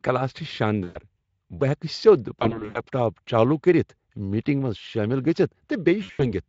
Class چھ شاندار۔ بہٕ ہیٚکہٕ سیو٘د پنُن لیپ ٹاپ چالو کٔرتھ ، میٹنگہِ منٛز شٲمل گژھتھ تہٕ بییہ شونگِتھ